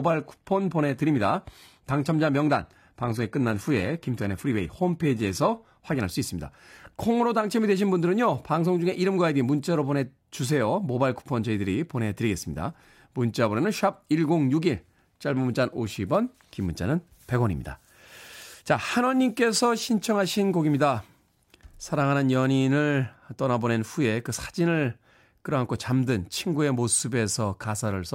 모바일 쿠폰 보내드립니다. 당첨자 명단 방송이 끝난 후에 김태현의 프리웨이 홈페이지에서 확인할 수 있습니다. 콩으로 당첨이 되신 분들은요. 방송 중에 이름과 아이디 문자로 보내주세요. 모바일 쿠폰 저희들이 보내드리겠습니다. 문자 번호는 샵1061 짧은 문자는 50원 긴 문자는 100원입니다. 자 한원님께서 신청하신 곡입니다. 사랑하는 연인을 떠나보낸 후에 그 사진을 끌어안고 잠든 친구의 모습에서 가사를